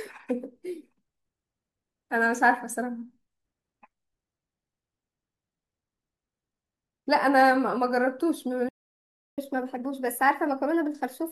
أنا مش عارفة بصراحة لا انا ما ما جربتوش م- مش ما بحبوش بس عارفه مكرونه بالخرشوف